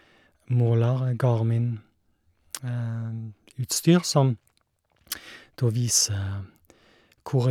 Garminutstyr som da viser hvor